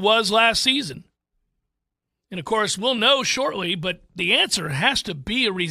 was last season? And of course, we'll know shortly, but the answer has to be a